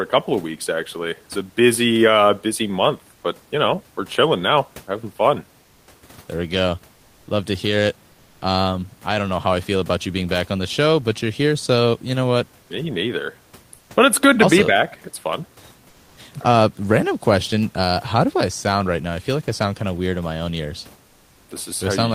a couple of weeks actually. It's a busy, uh, busy month, but you know we're chilling now, having fun. There we go. Love to hear it. Um, I don't know how I feel about you being back on the show, but you're here, so you know what? Me neither. But it's good to also, be back. It's fun. Uh, random question. Uh, how do I sound right now? I feel like I sound kind of weird in my own ears. This is do how I sound